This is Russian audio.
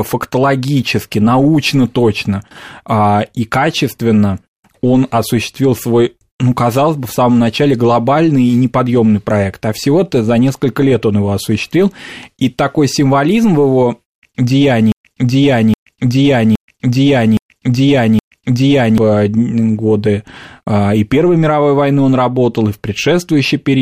фактологически, научно точно а, и качественно он осуществил свой ну, казалось бы, в самом начале глобальный и неподъемный проект, а всего-то за несколько лет он его осуществил, и такой символизм в его деянии, в э, годы э, и Первой мировой войны он работал, и в предшествующий период,